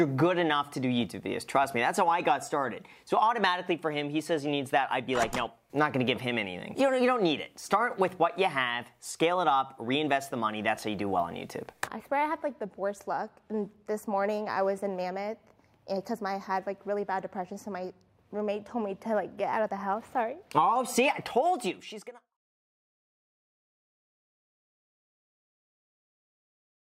you're good enough to do YouTube videos. Trust me, that's how I got started. So automatically for him, he says he needs that. I'd be like, nope not going to give him anything. You don't, you don't need it. Start with what you have, scale it up, reinvest the money. That's how you do well on YouTube. I swear I had like the worst luck. And this morning I was in Mammoth because eh, my I had like really bad depression. So my roommate told me to like get out of the house. Sorry. Oh, see, I told you. She's gonna up it. She's she's like, I, I'm not doing as well, so I need to cry. It's usually the person that